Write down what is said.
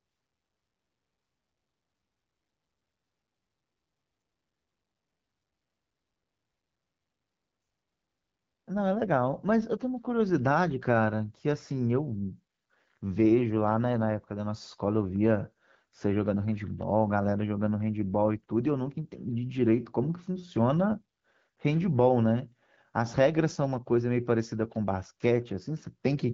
Não, é legal. Mas eu tenho uma curiosidade, cara, que assim, eu vejo lá, né, na época da nossa escola, eu via você jogando handball, galera jogando handball e tudo, e eu nunca entendi direito como que funciona handball, né? As regras são uma coisa meio parecida com basquete, assim, você tem que